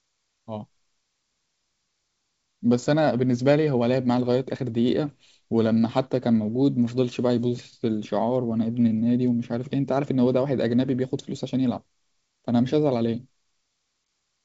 اه بس انا بالنسبة لي هو لعب معاه لغاية آخر دقيقة ولما حتى كان موجود ما فضلش بقى يبوظ في الشعار وانا ابن النادي ومش عارف ايه انت عارف ان هو ده واحد اجنبي بياخد فلوس عشان يلعب فانا مش هزعل عليه